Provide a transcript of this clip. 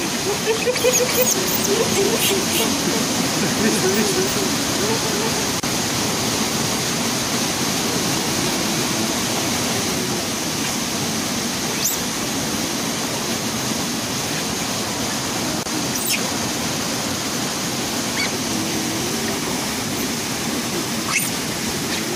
Thank you.